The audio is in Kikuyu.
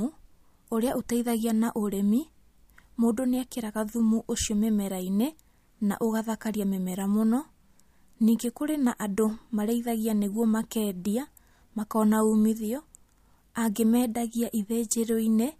ũrĩa ũteithagia na ũrĩmi mũndũ nĩekĩraga thumu ũcio mĩmerainĩ na ũgathakaria mĩmera mũno. Ningĩ kũrĩ na andũ marĩithagia nĩguo makendia makona ũmithio, angĩ mendagia ithĩnjĩroinĩ